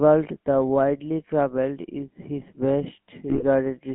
Thorvald the Widely-Travelled is his best regarded